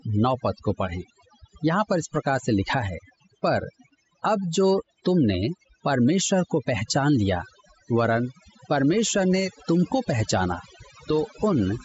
नौ पद को पढ़ें यहाँ पर इस प्रकार से लिखा है पर अब जो तुमने परमेश्वर को पहचान लिया वरन परमेश्वर ने तुमको पहचाना तो उन